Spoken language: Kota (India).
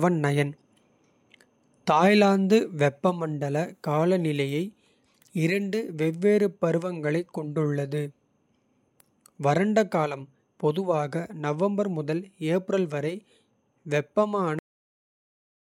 தாய்லாந்து வெப்பமண்டல காலநிலையை இரண்டு. வெவ்வேறு பருவங்களைக் கொண்டுள்ளது வறண்ட. காலம் பொதுவாக நவம்பர் முதல் ஏப்ரல் வரை வெப்பமான.